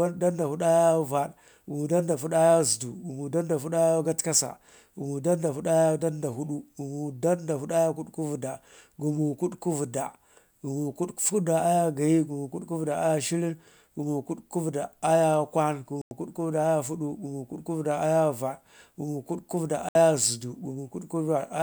dandafudu ayawo vad, gumu fudu ayawo zudu, gumu fudu ayawo gatkasa, gumu fudu ayawo dandafudu, gumu fudu ayawo kutkuvida, gumu kutkuvida, gumu gutkuvida ayawo gayi, gumu gutkuvida ayawo shirin, gumu gutkuvida ayawo kwan, gumu gutkuvida ayawo fudu, gumu gutkuvida ayawo vad, gumu gutkuvida ayawo zudu, gumu gutkuvida